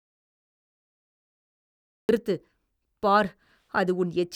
நிறுத்து. பார், அது உன்